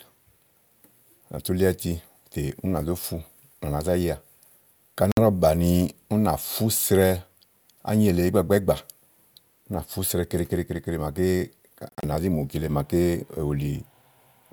à nà tú lí áyiti tè ú nà zó fu, à nà zá yi à, ka áná ɖɔ̀ bàni, ù nà fú srɛ ányi èle ígbàgbáàgbà. ú ŋà fúsrɛ keɖe keɖe keɖe keɖe màaké à nàá zi mù kile màaké èwùlì